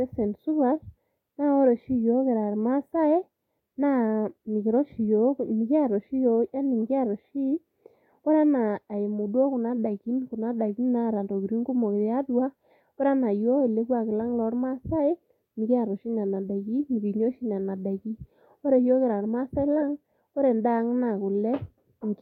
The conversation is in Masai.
osesen supat naa ore oshi iyiook kira irmaase naa mikiata oshi , ore anaa eimu kuna daikin eatua, ore anaa orkwak lang lormaase mikiata oshi nena daikin ,mikinya oshi nena daikin . Ore yiook kira irmaase naa ore endaa ang naa kule